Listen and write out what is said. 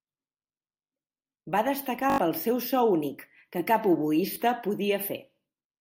Va destacar pel seu so únic que cap oboista podia fer.